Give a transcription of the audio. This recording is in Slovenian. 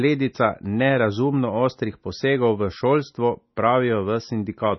posledica nerazumno ostrih posegov v šolstvo, pravijo v sindikatu.